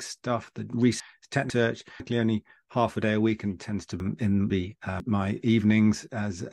stuff, the research is technically only half a day a week and tends to be um, in my evenings as